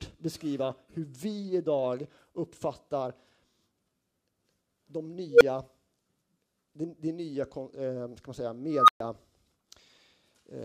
beskriva hur vi idag uppfattar de nya, det, det nya eh, ska man säga, media...